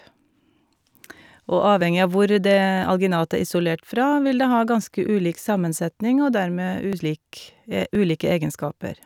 Og avhengig av hvor det alginatet er isolert fra, vil det ha ganske ulik sammensetning, og dermed ulik ulike egenskaper.